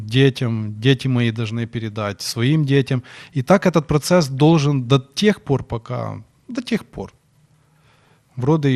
детям, дети мои должны передать своим детям. И так этот процесс должен до тех пор, пока, до тех пор, в роды и